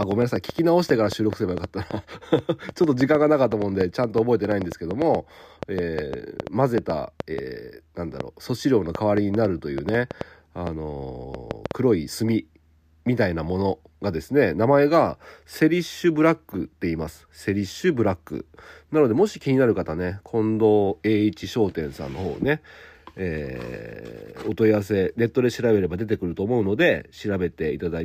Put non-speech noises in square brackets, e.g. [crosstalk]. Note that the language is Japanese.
ごめんなさい。聞き直してから収録すればよかったな [laughs] ちょっと時間がなかったもんで、ちゃんと覚えてないんですけども、えー、混ぜた、えー、なんだろう、素資料の代わりになるというね、あのー、黒い炭みたいなものがですね、名前がセリッシュブラックって言います。セリッシュブラック。なので、もし気になる方ね、近藤栄一商店さんの方をね、えー、お問い合わせ、ネットで調べれば出てくると思うので、調べていただい